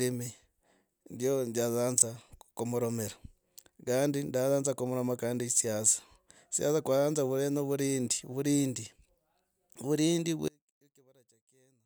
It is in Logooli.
kumilimi ndio ndayanza kuromira kandi ndayanza kuromira kandi siasa. siasa kwayanza volenya vulindi. vulindi. vulindi. vulindi vwe kivara cha kenya